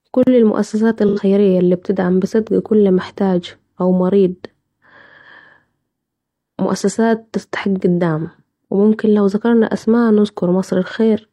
كل المؤسسات الخيرية الي بتدعم بصدق كل محتاج أو مريض مؤسسات تستحق الدعم ممكن لو ذكرنا اسماء نذكر مصر الخير